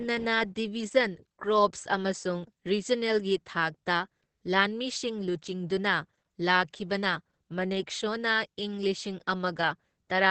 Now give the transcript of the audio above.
ꯍꯥꯟꯅꯅ division, corps ꯑꯃꯁꯨꯡ ꯔꯤꯖꯅꯦꯜꯒꯤ ꯊꯥꯛꯇ ꯂꯥꯟꯃꯤꯁꯤꯡ ꯂꯨꯆꯤꯡꯗꯨꯅ ꯂꯥꯛꯈꯤꯕꯅ ꯃꯅꯦꯛꯁꯣꯅ ꯏꯪ ꯂꯤꯁꯤꯡ ꯑꯃꯒ